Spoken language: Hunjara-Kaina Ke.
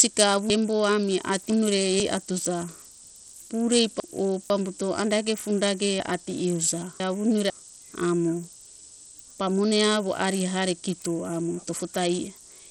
pusika awunure embo ami ati atuza or purei pambuto andage fundage awunure ati iuza amo pamone awo ari ari kito amo tofotai